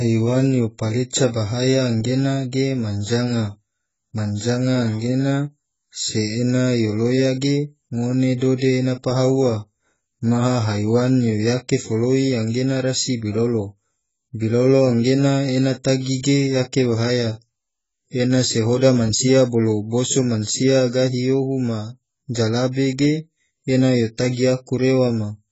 Haiwan yo paleca bahaya anggena na ge manjanga, manjangan anggena se ena yo loya ge ngone dode ena paha ua, maha haiwan yo yake foloi anggena rasi bilolo, bololo anggena ena tagi ge yake bahaya, ena se hoda masia bolo boso masia ge gahi yohu ma jalabe ge ena yo tagi aku rewa ma.